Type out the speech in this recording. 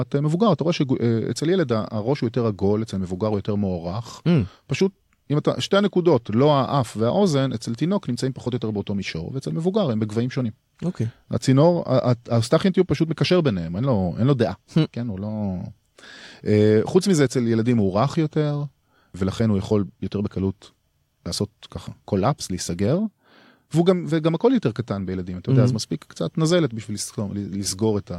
אה, מבוגר, אתה רואה שאצל אה, ילד הראש הוא יותר עגול, אצל מבוגר הוא יותר מוערך. Mm. פשוט, אם אתה, שתי הנקודות, לא האף והאוזן, אצל תינוק נמצאים פחות או יותר באותו מישור, ואצל מבוגר הם בגבהים שונים. אוקיי. Okay. הצינור, הסטאחינטיוב פשוט מקשר ביניהם, אין לו, אין לו דעה. Hmm. כן, הוא לא... חוץ מזה, אצל ילדים הוא רך יותר, ולכן הוא יכול יותר בקלות לעשות ככה קולאפס, להיסגר. וגם, וגם הכל יותר קטן בילדים, אתה יודע, mm-hmm. אז מספיק קצת נזלת בשביל לסגור, לסגור את, ה,